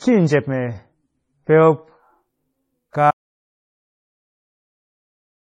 ki njep mee pee mop kaa